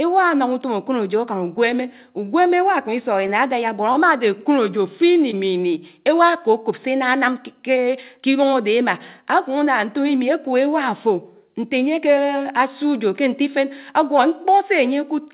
éwā ānām ùtòm ákònõjò ákán ùgùémé, ùgùémé éwà ākémì ìsuk ìnà ádàyà bót àmàdé àkònòjò áfurí íní mmí éwà àkòkòb sénànàm kééé kìruñ àdé àmà, àkumí ínà ñtòmúní àkób éwà àfò ñté ànyé kééé àsíò wò ƙñtífén, àgwó mkpó sé àyékud